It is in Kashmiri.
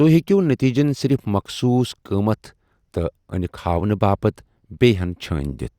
توہہِ ہیٚکِو نتیجن صِرف مخصوص قٕمتھ تہٕ ٰٲنكھ ہاونہٕ باپت بییہ ہن چھٲنہِ دِتھ